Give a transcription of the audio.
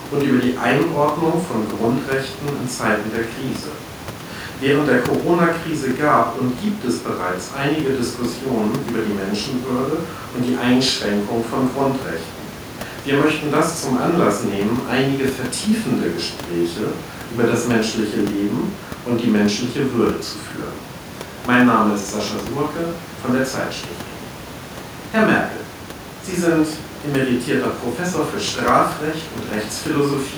und über die Einordnung von Grundrechten in Zeiten der Krise. Während der Corona-Krise gab und gibt es bereits einige Diskussionen über die Menschenwürde und die Einschränkung von Grundrechten. Wir möchten das zum Anlass nehmen, einige vertiefende Gespräche über das menschliche Leben und die menschliche Würde zu führen. Mein Name ist Sascha Surke von der Zeitstiftung. Herr Merkel, Sie sind emeritierter Professor für Strafrecht und Rechtsphilosophie